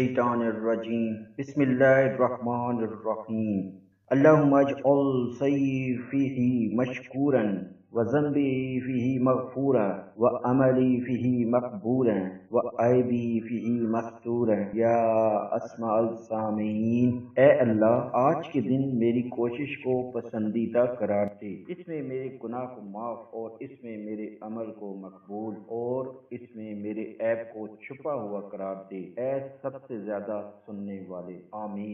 الشیطان الرجیم بسم اللہ الرحمن الرحیم اللہم اجعل صحیح مشکوراً مقبور مقبول فی مستور اے یا آج کے دن میری کوشش کو پسندیدہ قرار دے اس میں میرے گناہ کو معاف اور اس میں میرے عمل کو مقبول اور اس میں میرے عیب کو چھپا ہوا قرار دے اے سب سے زیادہ سننے والے آمین